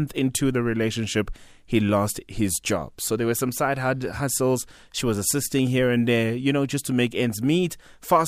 into the relationship, he lost his job. So there were some side hustles. She was assisting here and there, you know, just to make ends meet. Fast